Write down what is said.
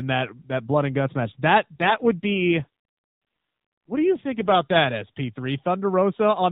that that blood and guts match that that would be. What do you think about that, SP3 Thunder Rosa on